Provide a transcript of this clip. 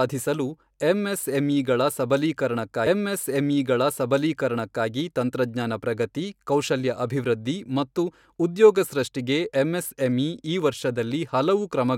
ಸಾಧಿಸಲು, ಎಂಎಸ್ಎಂಇಗಳ ಸಬಲೀಕರಣಕ್ಕಾಗಿ ತಂತ್ರಜ್ಞಾನ ಪ್ರಗತಿ, ಕೌಶಲ್ಯ ಅಭಿವೃದ್ಧಿ ಮತ್ತು ಉದ್ಯೋಗ ಸೃಷ್ಟಿಗೆ ಎಂಎಸ್ಎಂಇ ಈ ವರ್ಷದಲ್ಲಿ ಹಲವು